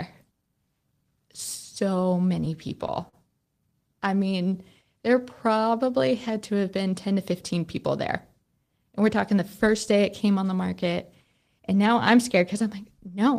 so many people. I mean, there probably had to have been 10 to 15 people there. And we're talking the first day it came on the market. And now I'm scared because I'm like, no,